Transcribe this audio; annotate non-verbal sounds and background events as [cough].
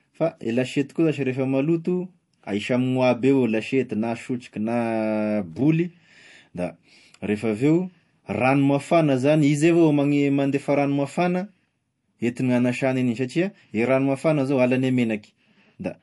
fa e lasiety koa zash refa maloto, ahisa amign'io aby avao lasiety na sotro ko na [hesitation] boly, da rehefa avy eo, rano mafana zany, izy avao magn- mandefa rano mafana entiny agnasa an'igny satria e rano mafana zao halane menaky, da